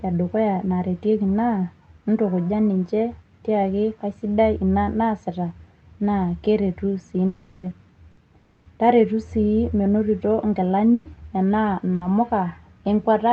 edukuya naretieti naa, entukuja ninche entiaki kaisidai ina naasita, na keretu si Taretu si menotito inkilani, enaa inamuka enkwatare,